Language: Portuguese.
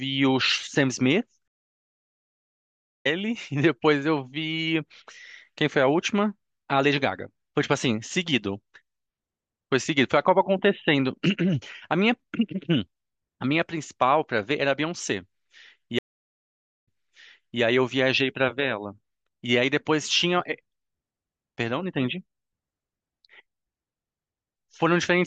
o Sh- Sam Smith, Adele, e depois eu vi, quem foi a última? A Lady Gaga. Foi tipo assim, seguido. Foi seguido. Foi a Copa acontecendo. A minha, a minha principal pra ver era a Beyoncé. E aí eu viajei pra ver ela. E aí depois tinha. eh, Perdão, não entendi. Foram diferentes